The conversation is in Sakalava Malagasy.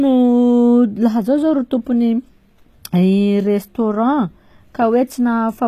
no laha zaho zô ro tompin'ny restaurant ka hoe tsy nahafa-po